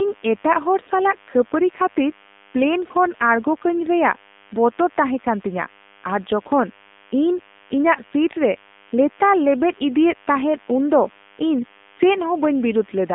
ᱤᱧ ᱮᱴᱟᱜ ᱦᱚᱲ ᱥᱟᱞᱟᱜ ᱠᱷᱟᱹᱯᱟᱹᱨᱤ ᱠᱷᱟᱹᱛᱤᱨ ᱯᱞᱮᱱ ᱠᱷᱚᱱ ᱟᱬᱜᱳ ᱠᱟᱹᱧ ᱨᱮᱭᱟᱜ ᱵᱚᱛᱚᱨ ᱛᱟᱦᱮᱸᱠᱟᱱ ᱛᱤᱧᱟᱹ ᱟᱨ ᱡᱚᱠᱷᱚᱱ ᱩᱱᱤ ᱤᱧᱟᱹᱜ ᱥᱤᱴ ᱨᱮ ᱞᱮᱛᱟᱲᱮ ᱞᱮᱵᱮᱫ ᱤᱫᱤᱭᱮᱫ ᱛᱟᱦᱮᱸᱜ ᱩᱱᱫᱚ ᱤᱧ ᱪᱮᱫᱦᱚᱸ ᱵᱟᱹᱧ ᱵᱤᱨᱩᱫᱷ ᱞᱮᱫᱟ